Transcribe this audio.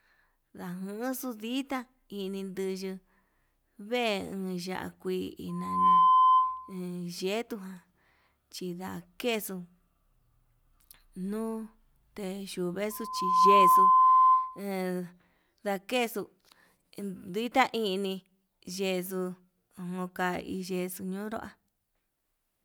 lanjunxu ditá ininduyu vee ya'á kuii nani en yetuján, chindakexu nuu tee yuvexu chiyexu he ndakexu ditá ini yexuu unka hi yexuu nunrua.